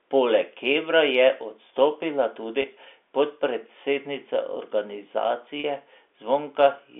Poleg Kebra je odstopila tudi podpredsednica organizacije Zvonka